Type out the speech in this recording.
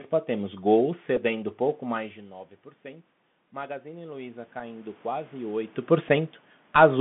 temos Gol cedendo pouco mais de 9%, Magazine Luiza caindo quase 8%, Azul,